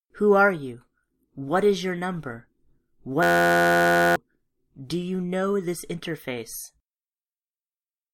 Who are you? What is your number? What Do you know this interface?